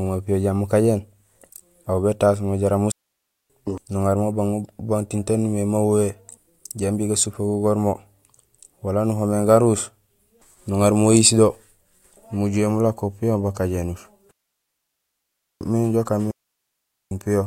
mo piyo jambi mukajéén, aw bétaas mo jaraam nuŋaar mo ubang tiin taan numimé mawoyé jambi gasupee gugoor mo wala nuhoméén garuus nuŋaar mo uyís do, mujuhé mulako piyo bakajénut. mé inja ukaan mémé muting piyo